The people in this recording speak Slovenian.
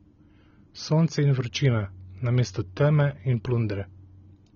Sonce in vročina, namesto teme in plundre.